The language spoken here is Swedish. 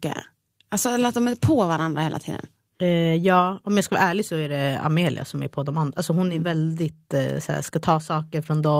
Alltså att de är på varandra hela tiden? Eh, ja, om jag ska vara ärlig så är det Amelia som är på de andra. Alltså hon är mm. väldigt, eh, såhär, ska ta saker från